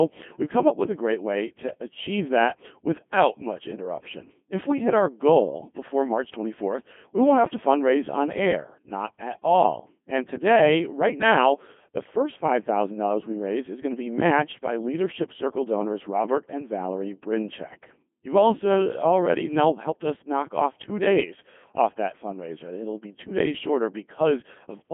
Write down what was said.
we've come up with a great way to achieve that without much interruption. If we hit our goal before March 24th, we won't have to fundraise on air, not at all. And today, right now, the first $5,000 we raise is going to be matched by Leadership Circle donors Robert and Valerie Brinchek. You've also already now helped us knock off two days off that fundraiser. It'll be two days shorter because of